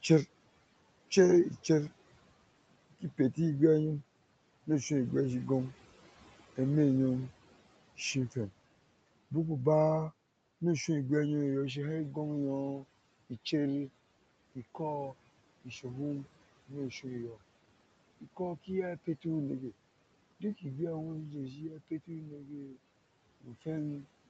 echer, cher ki peteh egwayɔɔ nosuh gwai shi goŋ imɛyon shi hwɛn buku uba nisuh gwai yɔɔ shi hɛ gonɛyɔɔ ichar ikou rsoyom nisuyɔɔ ikou ki iya peteh unike doku igwayɔɔ su jeh sa iya peteh unike ehwɛn